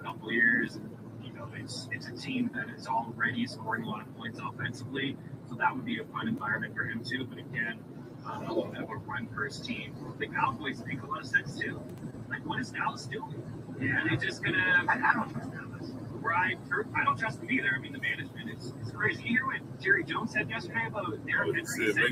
couple years. And, you know, it's it's a team that is already scoring a lot of points offensively, so that would be a fun environment for him too. But again, uh, a little bit of a run first team. The Cowboys make a lot of sense too. Like, what is Dallas doing? Yeah, they are just gonna. I, I don't. I don't trust them either. I mean, the management is, is crazy. You hear what Jerry Jones said yesterday about Derrick well, Henry? Said, make